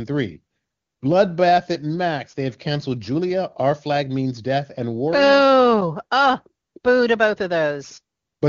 three. Bloodbath at Max. They have canceled Julia, Our Flag Means Death, and Warrior. Oh, Oh, boo to both of those. But